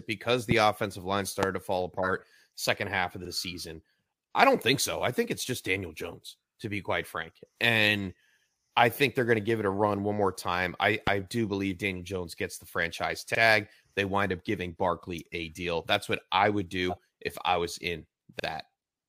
it because the offensive line started to fall apart second half of the season? I don't think so. I think it's just Daniel Jones, to be quite frank. And I think they're going to give it a run one more time. I, I do believe Daniel Jones gets the franchise tag. They wind up giving Barkley a deal. That's what I would do if I was in that